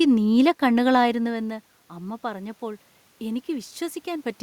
നീലക്കണ്ണുകളായിരുന്നുവെന്ന് അമ്മ പറഞ്ഞപ്പോൾ എനിക്ക് വിശ്വസിക്കാൻ പറ്റിയില്ല.